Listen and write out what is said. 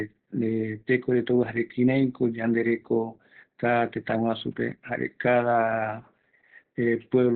ñaï